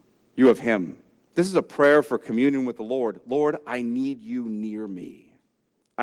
You have Him. This is a prayer for communion with the Lord. Lord, I need you near me. I